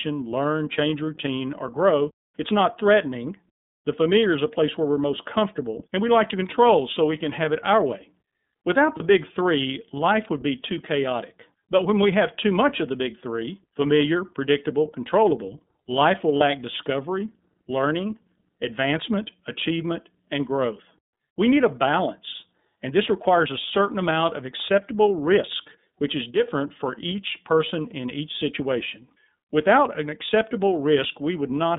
learn, change routine, or grow. It's not threatening. The familiar is a place where we're most comfortable, and we like to control so we can have it our way. Without the big three, life would be too chaotic. But when we have too much of the big three familiar, predictable, controllable life will lack discovery, learning, advancement, achievement, and growth. We need a balance, and this requires a certain amount of acceptable risk, which is different for each person in each situation. Without an acceptable risk, we would not